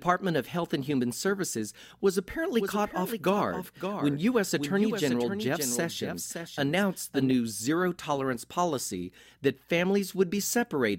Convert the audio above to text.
Department of Health and Human Services was apparently caught off guard when U.S. Attorney General Jeff Sessions announced the new zero tolerance policy that families would be separated